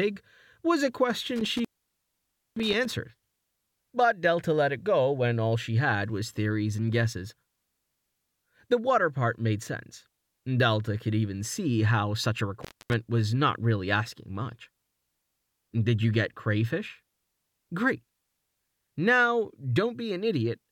pig was a question answered but Delta let it go when all she had was theories and guesses. The water part made sense. Delta could even see how such a requirement was not really asking much. Did you get crayfish? Great. Now, don't be an idiot